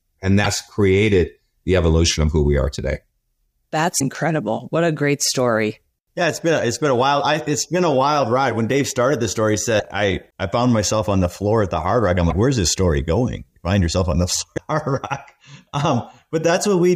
And that's created the evolution of who we are today. That's incredible. What a great story. Yeah, it's been a, it's been a wild I, it's been a wild ride. When Dave started the story, he said I I found myself on the floor at the Hard Rock. I'm like, where's this story going? find yourself on the floor Hard Rock. Um, but that's what we